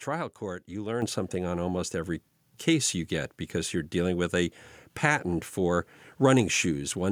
trial court, you learn something on almost every case you get because you're dealing with a patent for running shoes one